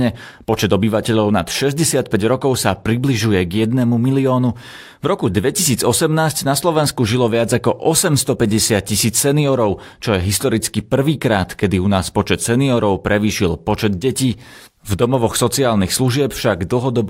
počet obyvateľov nad 65 rokov sa približuje k 1 miliónu. V roku 2018 na Slovensku žilo viac ako 850 tisíc seniorov, čo je historicky prvýkrát, kedy u nás počet seniorov prevýšil počet detí. V domovoch sociálnych služieb však dlhodobo